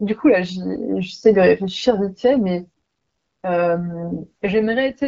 du coup, là, j'y- j'essaie de réfléchir vite fait, mais euh, j'aimerais, tu sais,